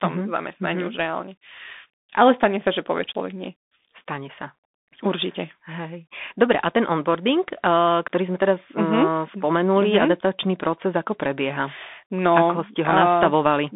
tom mm-hmm. zamestnaní mm-hmm. už reálne. Ale stane sa, že povie človek nie. Stane sa. Určite. Hej. Dobre, a ten onboarding, uh, ktorý sme teraz uh-huh. spomenuli, uh-huh. adaptačný proces, ako prebieha? No, ako ste ho uh, nastavovali?